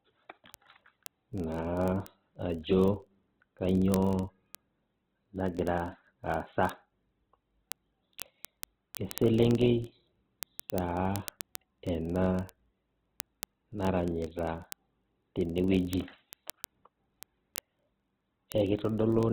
naa ajo kanyioo nagira aasa. Eselenkei taa ena naranyita tenewueji. Ekitodolu